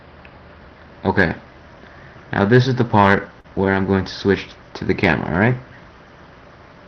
okay now this is the part where I'm going to switch to the camera alright